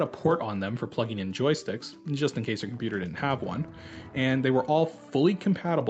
a port on them for plugging in joysticks, just in case your computer didn't have one, and they were all fully compatible